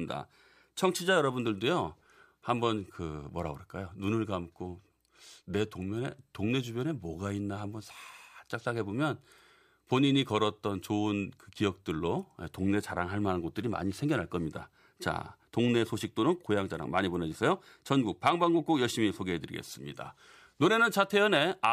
청취자 여러분들도요, 한번 그 뭐라 그럴까요? 눈을 감고 내 동면에, 동네 주변에 뭐가 있나 한번 살짝짝 해보면 본인이 걸었던 좋은 그 기억들로 동네 자랑할 만한 곳들이 많이 생겨날 겁니다. 자, 동네 소식 또는 고향 자랑 많이 보내주세요. 전국 방방곡곡 열심히 소개해드리겠습니다. 노래는 차태현의